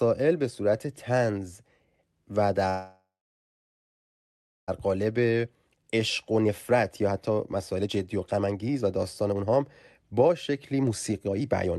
مسائل به صورت تنز و در قالب عشق و نفرت یا حتی مسائل جدی و غمانگیز و داستان اونها با شکلی موسیقایی بیان